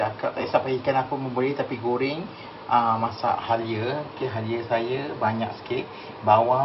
siakap. Tak sampai ikan apa pun boleh tapi goreng. Uh, masak halia. Okay, halia saya banyak sikit. Bawang,